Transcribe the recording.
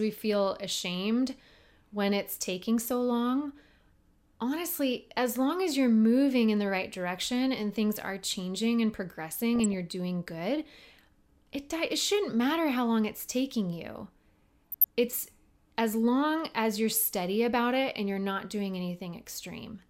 we feel ashamed when it's taking so long. Honestly, as long as you're moving in the right direction and things are changing and progressing and you're doing good, it, it shouldn't matter how long it's taking you. It's as long as you're steady about it and you're not doing anything extreme.